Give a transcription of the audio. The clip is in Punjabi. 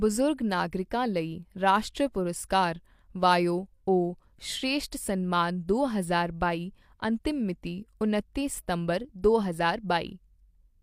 ਬਜ਼ੁਰਗ ਨਾਗਰਿਕਾਂ ਲਈ ਰਾਸ਼ਟਰੀ ਪੁਰਸਕਾਰ ਵਾਯੋਓਸ਼੍ਰੇਸ਼ਠ ਸਨਮਾਨ ਦੋ ਹਜ਼ਾਰ ਬਾਈ ਅੰਤਿਮ ਮਿਤੀ ਉਨੱਤੀ ਸਤੰਬਰ ਦੋ ਹਜ਼ਾਰ ਬਾਈ